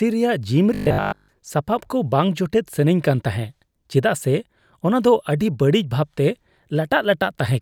ᱨᱮᱭᱟᱜ ᱡᱤᱢ ᱨᱮᱭᱟᱜ ᱥᱟᱯᱟᱯ ᱠᱚ ᱵᱟᱝ ᱡᱚᱴᱮᱫ ᱥᱟᱱᱟᱧ ᱠᱟᱱ ᱛᱟᱦᱮᱸᱜ ᱪᱮᱫᱟᱜ ᱥᱮ ᱚᱱᱟ ᱫᱚ ᱟᱹᱰᱤ ᱵᱟᱹᱲᱤᱡ ᱵᱷᱟᱵᱽᱛᱮ ᱞᱟᱴᱟᱜᱼᱞᱟᱴᱟᱜ ᱛᱟᱦᱮᱸᱠᱟᱱᱟ